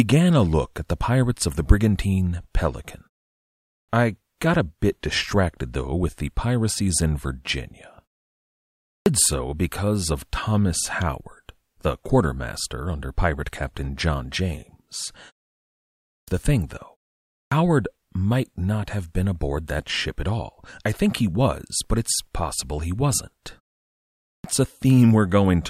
began a look at the pirates of the brigantine Pelican. I got a bit distracted, though, with the piracies in Virginia. did so because of Thomas Howard, the quartermaster under pirate captain John James. the thing, though Howard might not have been aboard that ship at all. I think he was, but it's possible he wasn't. that's a theme we're going to